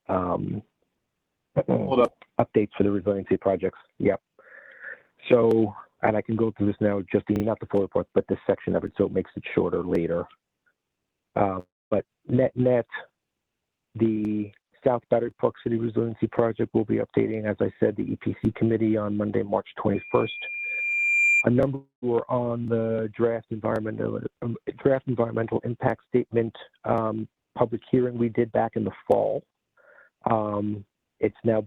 um, Hold up. updates for the resiliency projects. Yep. So, and I can go through this now, just not the full report, but this section of it, so it makes it shorter later. Um, but net net, the South Battery Park City Resiliency Project will be updating, as I said, the EPC committee on Monday, March 21st. A number were on the draft environmental um, draft environmental impact statement um, public hearing we did back in the fall. Um, it's now